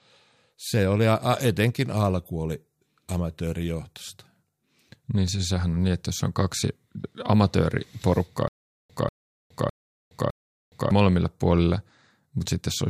Se oli, etenkin alku oli amatöörijohtosta. Niin siis sehän on niin, että jos on kaksi amatööriporukkaa, molemmille puolille. Mutta sitten jos olisi